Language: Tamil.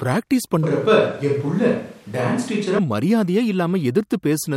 ப்ராக்டிஸ் பண்றப்ப என் புள்ள டான்ஸ் டீச்சர மரியாதையே இல்லாம எதிர்த்து பேசுனது